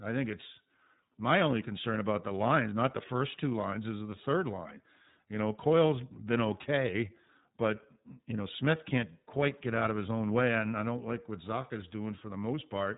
I think it's my only concern about the lines, not the first two lines, is the third line. You know, Coyle's been okay, but you know Smith can't quite get out of his own way, and I don't like what Zacha's doing for the most part.